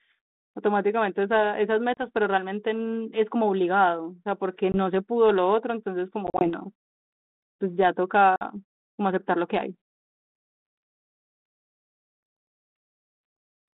automáticamente esa- esas metas, pero realmente n- es como obligado, o sea, porque no se pudo lo otro, entonces como bueno, pues ya toca como aceptar lo que hay.